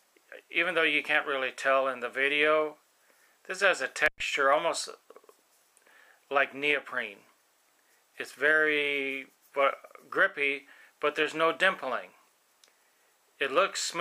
even though you can't really tell in the video, this has a texture almost like neoprene. It's very but, grippy, but there's no dimpling. It looks